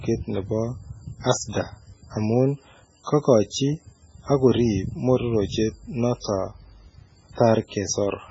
tukeet nebo Asda amun kakochi ak koriib mororochet noto taar kesoor